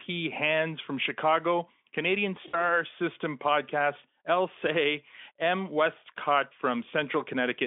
P. Hands from Chicago, Canadian Star System Podcast, L Say, M. Westcott from Central Connecticut,